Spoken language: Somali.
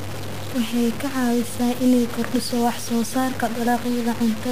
Waxay ka caawisaa inay kordhiso wax soo saarka dalagyada cuntada